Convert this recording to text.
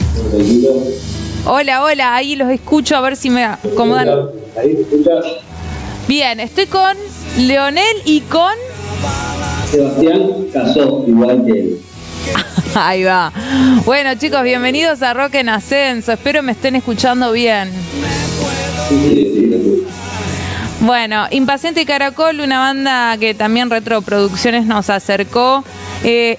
Hola, hola, ahí los escucho a ver si me acomodan. Bien, estoy con Leonel y con Sebastián Casó, igual que él. Ahí va. Bueno, chicos, bienvenidos a Rock en Ascenso. Espero me estén escuchando bien. Bueno, Impaciente y Caracol, una banda que también Retroproducciones nos acercó. Eh,